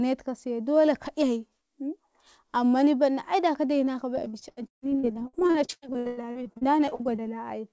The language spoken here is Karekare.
zenatikasiye dolai ka 'yai ammani baddno da ka daina kobai abicai ancai nine dan ummai da ci ugwadalabi nda na 'yugwadala aye